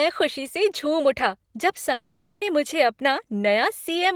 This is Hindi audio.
खुशी से झूम उठा जब संगठन ने मुझे अपना नया सी. एम.